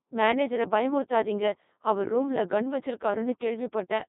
மேனேஜர பயமுறுத்தாதீங்க, அவர் ரூம்ல கன் வெச்சிருக்காருன்னு கேள்விப்பட்டேன்.